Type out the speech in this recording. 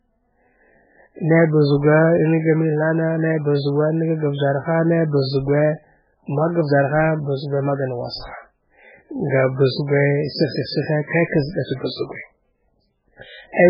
nai bazawe an ga milnana nai bazgwe nagaga vjarha nai bazgwe mak ga vjarha bazgwe mak ga naghwasha ga bazgwe shih shihe kaika zɗa cha bazgwe